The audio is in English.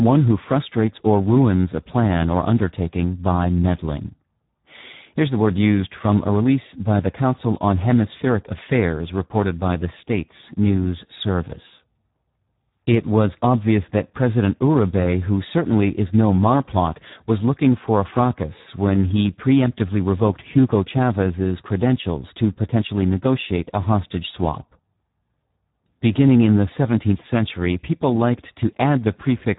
one who frustrates or ruins a plan or undertaking by meddling. Here's the word used from a release by the Council on Hemispheric Affairs reported by the state's news service. It was obvious that President Uribe, who certainly is no marplot, was looking for a fracas when he preemptively revoked Hugo Chavez's credentials to potentially negotiate a hostage swap. Beginning in the 17th century, people liked to add the prefix